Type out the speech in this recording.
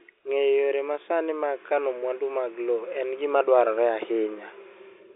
Ng'eyo yore masani mag kano mwandu mag lowo en gima dwarore ahinya.